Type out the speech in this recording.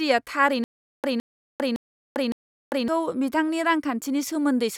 थारैनो बिथांनि रांखान्थिनि सोमोन्दै